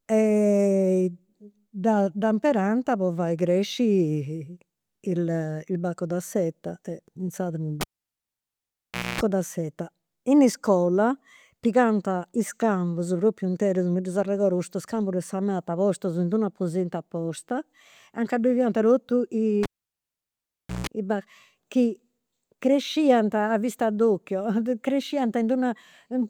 e e dda dda imperant po fai cresci il baco da seta, in sardu non ddu baco da seta. In iscola pigant is cambus, propriu interus, mi ddus arregodu custus cambus de sa postus in d'unu aposentu aposta, a nca ddoi fiant totus i chi cresciant a vista dìocchio, cresciant in d'una in